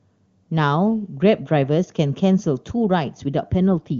now Grab drivers can cancel two rides without penalty